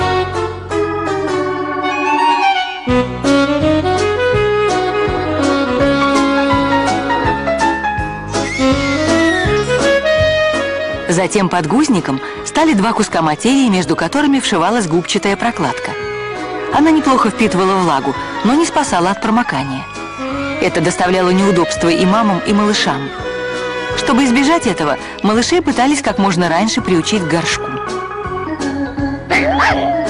Затем подгузником стали два куска материи, между которыми вшивалась губчатая прокладка – она неплохо впитывала влагу, но не спасала от промокания. Это доставляло неудобства и мамам, и малышам. Чтобы избежать этого, малышей пытались как можно раньше приучить к горшку.